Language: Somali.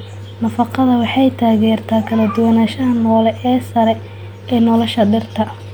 nafaqada waxay taageertaa kala duwanaanshaha noole ee sare ee nolosha dhirta.